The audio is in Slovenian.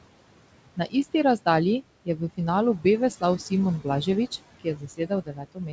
Na isti razdalji je v finalu B veslal Simon Blažević, ki je zasedel deveto mesto.